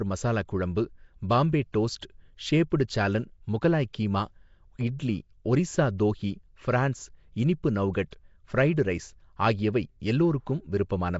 மசாலாக்குழம்பு Bombay toast shaped salan Mughlai keema idli Orissa தோஹி prawns இனிப்பு nougat fried rice ஆகியவை எல்லாருக்கும் விருப்பமானவை.